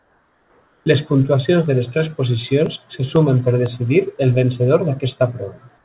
Les puntuacions de les tres posicions se sumen per decidir el vencedor d'aquesta prova.